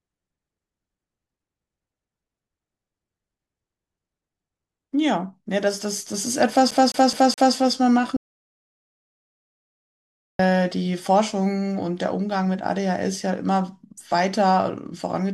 Ja, ja, das, das, das ist etwas, was man machen der, die Forschung und der Umgang mit ADHS ja immer weiter vorangetrieben